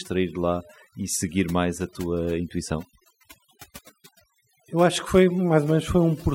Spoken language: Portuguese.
extrair de lá e seguir mais a tua intuição? Eu acho que foi mais ou menos foi um